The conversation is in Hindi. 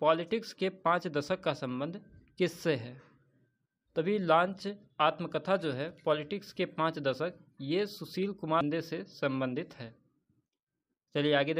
पॉलिटिक्स के पाँच दशक का संबंध किससे है तभी लॉन्च आत्मकथा जो है पॉलिटिक्स के पाँच दशक ये सुशील कुमार शिंदे से संबंधित है चलिए आगे